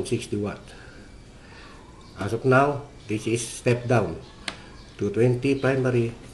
60 watt as of now this is step down 220 primary